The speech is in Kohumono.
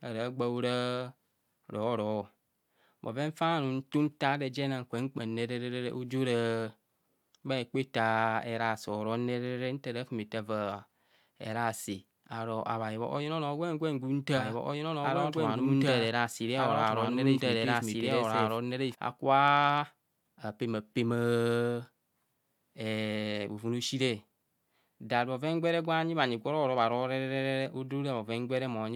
ara gba ora roro. Bhoven fa num ntum nta je nang kpam kpam re, ajo ra bha hekpaeto erasi horong nta fumato avaa erasi aro abae bho oyina anọọ gwen gwu tạạ ara atumanum untaa, erase re horong hifumeta aefunato re sef aku bha apema pema bhoven aoshi re bhoven gwere gwo robarob re mo nyi